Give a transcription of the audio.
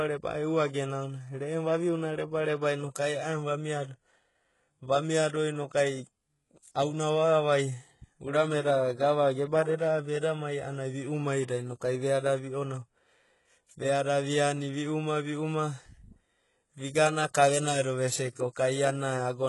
reba enagenaonana re’ena vaviuna rebareba inoku ai a’aenana vamiado noku ai auna vavavaia, urame da gava geba da eda abi eda mai a’anana noku ai vi umaida vea da vionau, veo, da viani vi uma, vi umaida vea da viani vi ume, vi uma vigana ka vena edo ve seke o. k ai iana ena ago